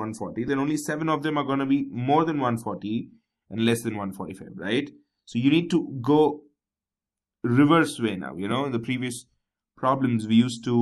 140 then only 7 of them are going to be more than 140 and less than 145 right so you need to go reverse way now you know in the previous problems we used